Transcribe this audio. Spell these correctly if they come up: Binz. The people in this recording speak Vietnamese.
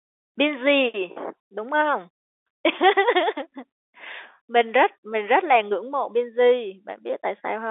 Binz đúng không? mình rất mình rất là ngưỡng mộ Binz bạn biết tại sao